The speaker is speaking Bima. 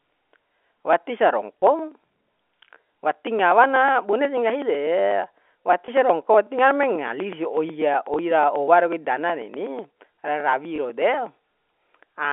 watisa rongko mu wati ngawa ma bune sih nggahi de watisa rongko ti ngawan mengalir si oi oi ra owa ro kai dana reni rawi rau de